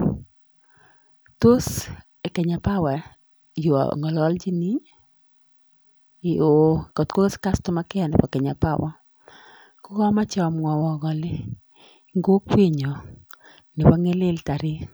tos Kenya Power yu ong'ololchini? ooh katos ka customer care nebo Kenya power? Ko komoche amwawok ale en kokwenyon nebo Ng'elel tarit